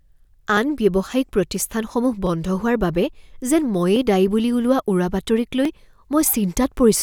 আন ব্যৱসায়িক প্ৰতিষ্ঠানসমূহ বন্ধ হোৱাৰ বাবে যেন ময়েই দায়ী বুলি ওলোৱা উৰাবাতৰিক লৈ মই চিন্তাত পৰিছোঁ।